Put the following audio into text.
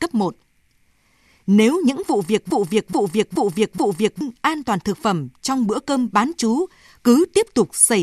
cấp 1. Nếu những vụ việc an toàn thực phẩm trong bữa cơm bán chú cứ tiếp tục xảy